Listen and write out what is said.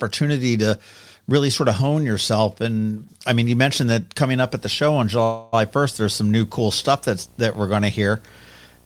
opportunity to really sort of hone yourself? And I mean, you mentioned that coming up at the show on July first, there's some new cool stuff that's that we're going to hear. I mean,